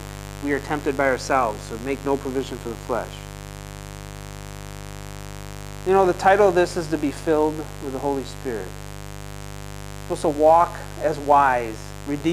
we are tempted by ourselves, so make no provision for the flesh. You know, the title of this is to be filled with the Holy Spirit. You're supposed to walk as wise, redeeming